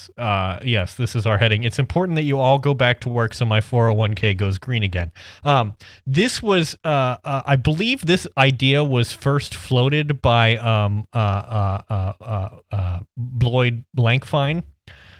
uh, yes. This is our heading. It's important that you all go back to work so my 401k goes green again. Um, this was, uh, uh, I believe, this idea was first floated by um, uh, uh, uh, Lloyd Blankfein.